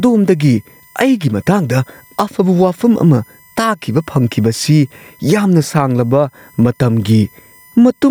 ꯑꯗꯣꯝꯗꯒꯤ ꯑꯩꯒꯤ ꯃꯇꯥꯡꯗ ꯑꯐꯕ ꯋꯥꯐꯝ ꯑꯃ ꯇꯥꯈꯤꯕ ꯐꯪꯈꯤꯕꯁꯤ ꯌꯥꯝꯅ ꯁꯥꯡꯂꯕ ꯃꯇꯝꯒꯤ ꯃꯇꯨꯡꯗ